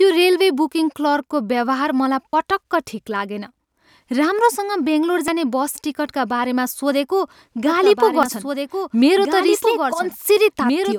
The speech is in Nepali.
त्यो रेलवे बुकिङ क्लर्कको व्यवहार मलाई पटक्क ठिक लागेन। राम्रोसँग बङ्गलोर जाने बस टिकटका बारेमा सोधेको, गाली पो गर्छन्। मेरो त रिसले कन्सिरी तातियो।